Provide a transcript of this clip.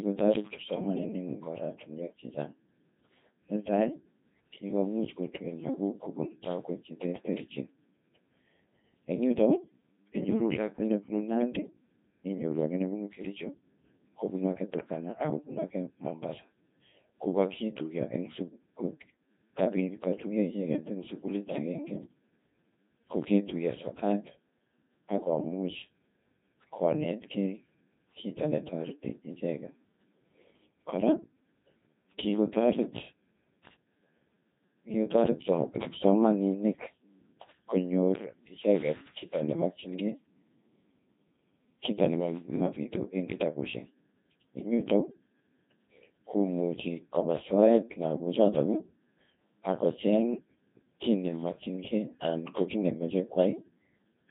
kikotoret kipsomaninik en oratinwek chechang netai kikomuch kotuen lagok kobun takwe cheterterchin en yuton inyoru lakwet nebunu nandi inyoru age nebunu kericho kobunu age turkana akobunu age mombasa kokituyo kokotuyo icheket en sugulit agenge koketuyo sokat akomuch konet kee kito netoreti icheket kora kikotoret kipsomaninik konyor icheket kito nemokyin kee kito nemobitu en kitabushek en yuton uu komuchi koba soet lagochoton akocheng kii nemokyin kee anan ki nemoche kwai